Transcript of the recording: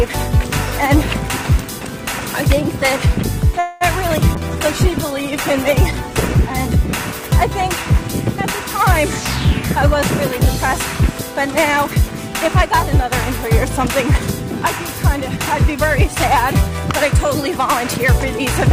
and I think that that really, like she believed in me. And I think at the time I was really depressed, but now if I got another injury or something, I'd be kind of, I'd be very sad, but I totally volunteer for these